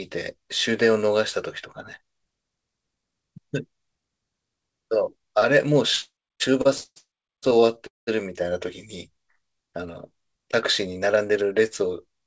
ぎて終電を逃した時とかね。そうあれ、もうし終バス終わってるみたいな時に、あの、タクシーに並んでる列を